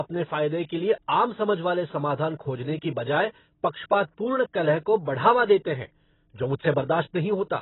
अपने फायदे के लिए आम समझ वाले समाधान खोजने की बजाय पक्षपातपूर्ण कलह को बढ़ावा देते हैं जो मुझसे बर्दाश्त नहीं होता।